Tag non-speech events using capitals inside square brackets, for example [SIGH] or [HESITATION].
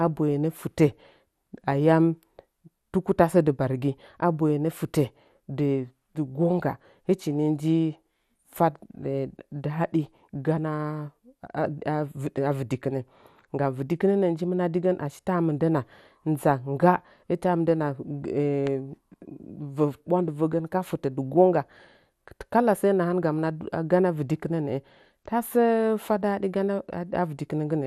aboyenə fɨtə ayan tuku tasə dɨ bargi aboyenə fitə “di-di gongga” hɨchini nji” fad fa daɗi gana avɨd n avɨdikinə nggam vɨdikɨnə nə’ə njimɨn adigən achi ta mɨndənə na nza ngga ta mɨndənna [HESITATION] və ɓwandɨvəgən ka hɨə dɨ gongga kala səə nchanganitu aganə a vɨdikinə nə’ə tabə fa daɗi nggi vidikinə nggi